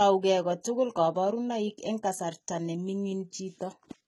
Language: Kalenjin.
Tougei kotogu kaborunoik eng' kasarta neming'in chito